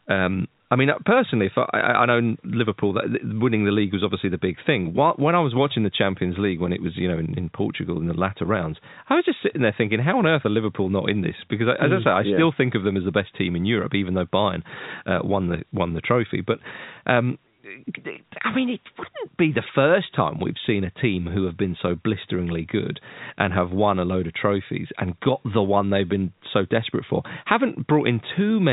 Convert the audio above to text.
Um, I mean, personally, for, I, I, know Liverpool, that, winning the league was obviously the big thing. When I was watching the Champions League, when it was, you know, in, in Portugal in the latter rounds, I was just sitting there thinking, how on earth are Liverpool not in this? Because, I, as I mm, say, I yeah. still think of them as the best team in Europe, even though Bayern uh, won the won the trophy. But um, I mean, it wouldn't be the first time we've seen a team who have been so blisteringly good and have won a load of trophies and got the one they've been so desperate for. Haven't brought in too